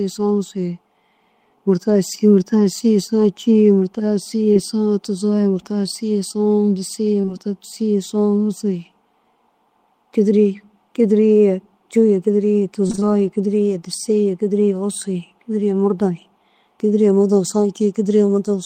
saã ussu murta yîsii murta yîsii ye saã cûu murta yîsii ye saã tuzoo murta yîsii ye saã disii murta yîsii saã ussu kîdiriĩ kîdiriĩ ye cûu kîdiriĩ ye tuzoo ye kîdiriĩye disii ye kîdiriĩ ye ussu ye kîdiriĩ ye murdom ye kîdiriĩ ye murdom saã cûu kîdiri ye murdom